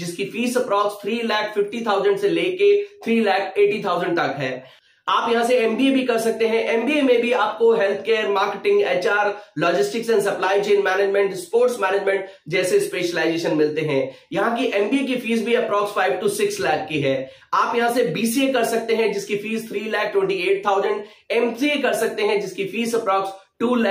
जिसकी fees approx three lakh fifty thousand से लेके थ्री लाख एटी थाउजेंड तक है आप यहां से एमबीए भी कर सकते हैं एमबीए में भी आपको health care marketing HR logistics and supply chain management sports management जैसे स्पेशलाइजेशन मिलते हैं यहां की एमबीए की फीस भी approx five to six lakh की है आप यहां से बीसीए कर सकते हैं जिसकी fees three lakh twenty eight thousand MCA कर सकते हैं जिसकी फीस अप्रॉक्स टू